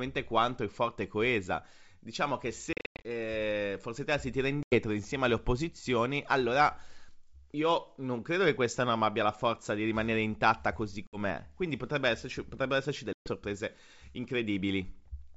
quanto è forte e coesa. Diciamo che se eh, Forza Italia si tira indietro insieme alle opposizioni, allora io non credo che questa norma abbia la forza di rimanere intatta così com'è. Quindi potrebbero esserci, potrebbe esserci delle sorprese incredibili.